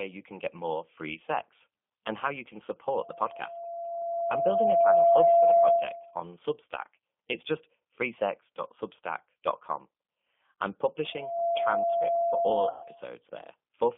you can get more free sex and how you can support the podcast. I'm building a kind of hub for the project on Substack. It's just freesex.substack.com. I'm publishing transcripts for all episodes there for